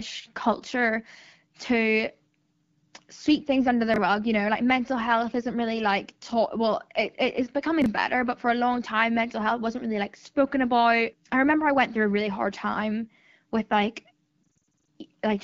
culture to sweep things under the rug you know like mental health isn't really like taught well it, it's becoming better but for a long time mental health wasn't really like spoken about i remember i went through a really hard time with like like